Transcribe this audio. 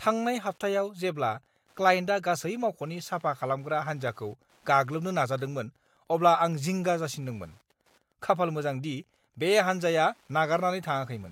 थांनाय हाबथायाव जेब्ला क्लाइन्टआ गासै मावख'नि साफा खालामग्रा हानजाखौ गाग्लोबनो नाजादोंमोन अब्ला आं जिंगा जासिन्दोंमोन। खाफाल गोनां दि बे हानजाया नागारनानै थाङाखैमोन।